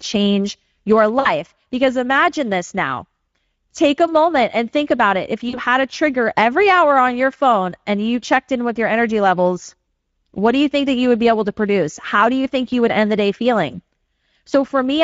change your life. Because imagine this now. Take a moment and think about it. If you had a trigger every hour on your phone and you checked in with your energy levels, what do you think that you would be able to produce? How do you think you would end the day feeling? So for me,